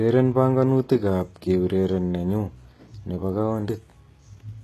Ureren banganutikab keureren nenyu nebo countiit